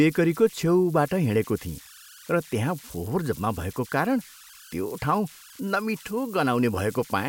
बेकरीको छेउबाट हिँडेको थिएँ र त्यहाँ फोहोर जम्मा भएको कारण त्यो ठाउँ नमिठो गनाउने भएको पाएँ।